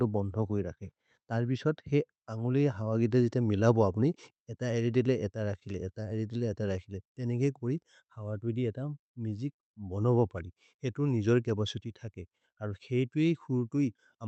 तु बन्ध होइ रके। थलि विसोत् हे अन्गुलि हव गित जितु मिल बो अपुनि, एत एरि दिले एत रकेले, एत एरि दिले एत रकेले। तेनेगे कुरित् हव तु वेदि एत मुसिच् बोनो बो परि। हेतु निजोर् केबसुति तके। अरो खेतु हि खुर्तु हि